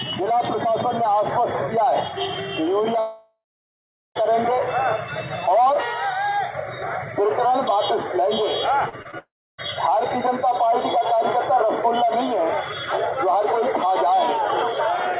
जिला प्रशासन ने आश्वस्त किया है कि यूरिया करेंगे और